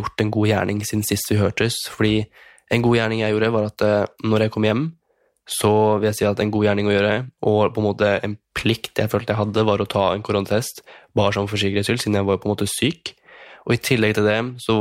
gjort en god gjerning siden sist vi hørtes. Fordi en god gjerning jeg gjorde, var at eh, når jeg kom hjem, så vil jeg si at en god gjerning å gjøre, og på en måte en plikt jeg følte jeg hadde, var å ta en koronatest, bare sånn for sikkerhets skyld, siden jeg var på en måte syk. Og i tillegg til det så